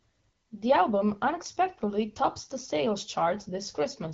The album unexpectedly tops the sales chart this Christmas.